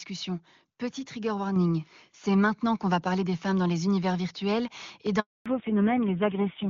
discussion, petit trigger warning. C'est maintenant qu'on va parler des femmes dans les univers virtuels et d'un nouveau phénomène, les agressions